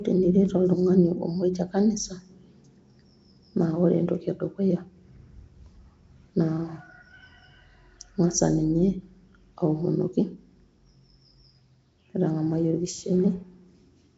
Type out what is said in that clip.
teniret oltungani omoi te nkanisa naa ore entoki edukuya naa ingasa ninye aomonoki metang'amai olkishili